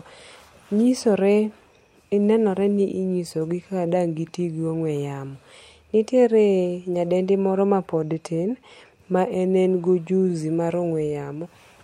nyisore, nenore ni inyisogi kaka dang gi ti gi ong'we wamo. Nitire nyadendi moro ma pod tin ma en en gi ojuzi mar ong'we yamo